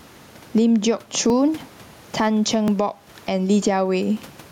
Ling Geok Choon Tan Cheng Bock and Li Jiawei